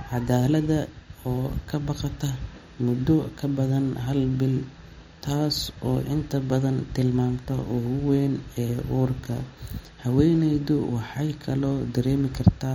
caadada oo ka baaqata muddo ka badan hal bil, taas oo inta badan ah tilmaanta ugu weyn ee uurka. Haweeneydu waxay kaloo dareemi kartaa